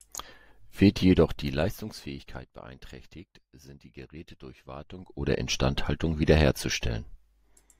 Wird jedoch die Leistungsfähigkeit beeinträchtigt, sind die Geräte durch Wartung oder Instandhaltung wiederherzustellen.